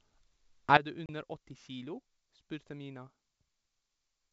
Er du under åtti kilo, spurte Myrna.